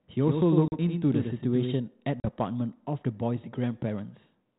he also look into the situation at apartment of the boy's grandparents